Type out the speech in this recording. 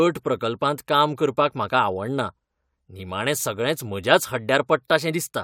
गट प्रकल्पांत काम करपाक म्हाका आवडना, निमाणें सगळेंच म्हज्याच हड्ड्यार पडटाशें दिसता.